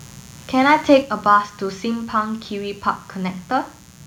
can I take a bus to Simpang Kiri Park Connector